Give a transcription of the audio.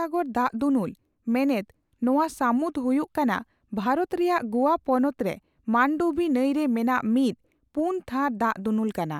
ᱫᱟᱜ ᱫᱩᱱᱩᱞ, ᱢᱮᱱᱮᱫ 'ᱛᱚᱣᱟ ᱥᱟᱹᱢᱩᱫᱽ' ᱦᱩᱭᱩᱜ ᱠᱟᱱᱟ ᱵᱷᱟᱨᱛ ᱨᱮᱭᱟᱜ ᱜᱳᱣᱟ ᱯᱚᱱᱚᱛ ᱨᱮ ᱢᱟᱱᱰᱩᱵᱷᱤ ᱱᱟᱹᱭ ᱨᱮ ᱢᱮᱱᱟᱜ ᱢᱤᱫ ᱯᱩᱱᱼᱛᱷᱟᱨ ᱫᱟᱜ ᱫᱩᱱᱩᱞ ᱠᱟᱱᱟ᱾